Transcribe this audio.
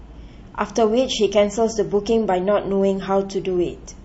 after which he cancels the booking by not knowing how to do it